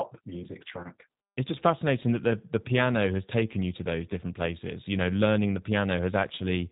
pop music track it's just fascinating that the the piano has taken you to those different places you know learning the piano has actually